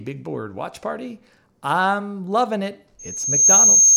Big Board Watch Party? I'm loving it. It's McDonald's.